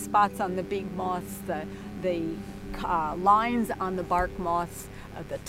spots on the big moths, the, the uh, lines on the bark moths, uh, the